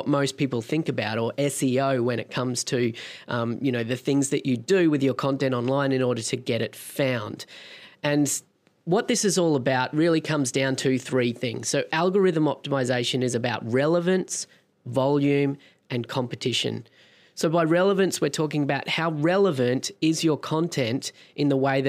most people think about, or SEO, when it comes to um, you know the things that you do with your content online in order to get it found. And what this is all about really comes down to three things. So algorithm optimization is about relevance, volume, and competition. So, by relevance, we're talking about how relevant is your content in the way that